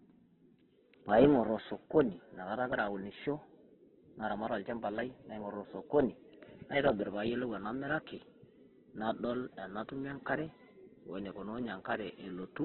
pee aing'or osokoni. naramat olchampa lai, inakata agira aunisho, naitobir pee ayiolou enamiraki, nadol enatumie enkare, wenikununye enkare elotu